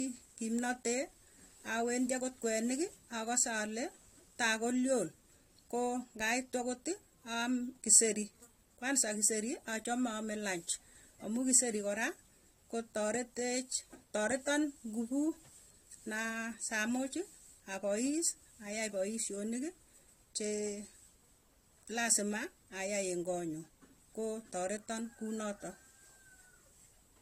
kimnotet awendii akot kwenikii akase alee takolyol aame akot kiseri. Kwanza kiseri achamee aame lunch, amuu kiseri kora kotoretech toretan nguvut naa saamuchii apois ayai poisyonikii che lazimaa ayai eng koo nyuu koo toreton kunotoo.